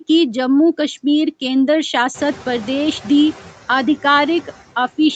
कि जम्मू कशमीर केन्द्र शासित प्रदेश दी आधिकारिक